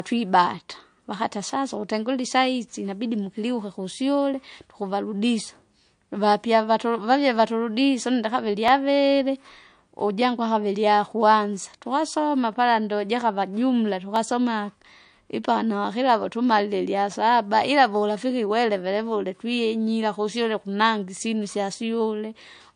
vakatwibata. Vakata sasa ukutengule isaizi inabidi kukiliuka kusyule, tukuvarudisa, nuvapyavatu vavye vaturudise une ndikava ilyaviri, ujangu ahava ilyakwanza tukasoma pala ndojekava jumla tukasoma. Ipana kilavu tumalile ilyasaba ila vurafiki gweleve levule twiinyira kusyule kunangisine isyasyule,